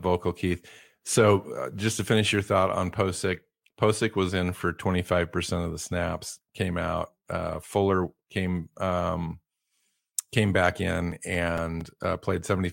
vocal, Keith. So uh, just to finish your thought on Pocic, Pocic was in for 25% of the snaps, came out. Uh, Fuller came um, came back in and uh, played